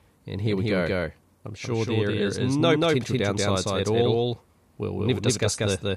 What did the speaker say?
And here we go. I'm sure there is no potential downsides at all. We'll never discuss the